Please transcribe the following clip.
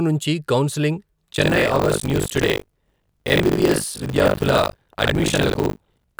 నుంచి counselling, Chennai August news today, MBBS విద్యార్థుల అడ్మిషన్లకు